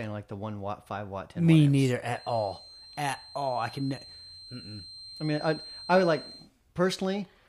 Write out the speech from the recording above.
of like the one watt, five watt, ten. Me neither at all, at all. I can. I mean, I I would like personally,